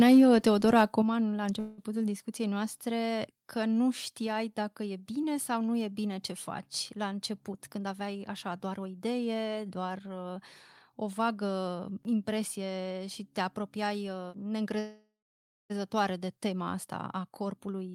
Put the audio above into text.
uh, Teodora Coman, la începutul discuției noastre că nu știai dacă e bine sau nu e bine ce faci la început, când aveai așa doar o idee, doar uh, o vagă impresie și te apropiai uh, neîncrezătoare de tema asta a corpului